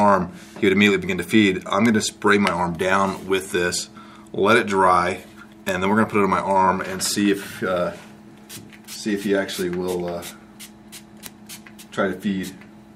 arm, he would immediately begin to feed. I'm gonna spray my arm down with this, let it dry, and then we're gonna put it on my arm and see if uh, see if he actually will uh, try to feed.